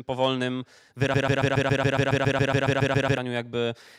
powolnym wyrastaniu wyrastaniu jakby